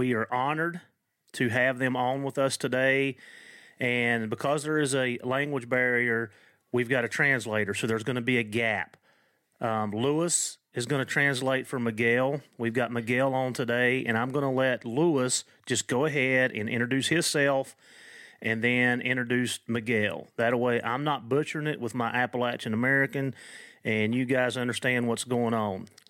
we are honored to have them on with us today. And because there is a language barrier, we've got a translator. So there's going to be a gap. Um, Lewis is going to translate for Miguel. We've got Miguel on today, and I'm going to let Lewis just go ahead and introduce himself and then introduce Miguel. That way, I'm not butchering it with my Appalachian American, and you guys understand what's going on.